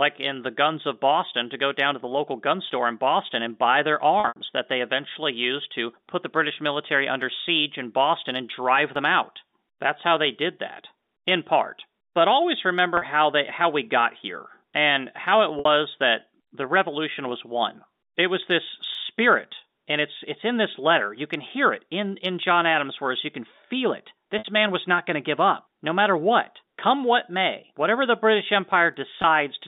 like in the Guns of Boston, to go down to the local gun store in Boston and buy their arms that they eventually used to put the British military under siege in Boston and drive them out. That's how they did that, in part. But always remember how, they, how we got here and how it was that the revolution was won it was this spirit, and it's it's in this letter. You can hear it in in John Adams' words. You can feel it. This man was not going to give up, no matter what. Come what may, whatever the British Empire decides to